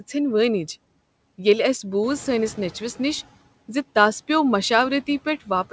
ژھیٚنۍ وٲنج ییٚلہ اسہ بُوز سٲنس نیچوس نش ز تس پیوٚو مشاورتی پیٹھٕ واپس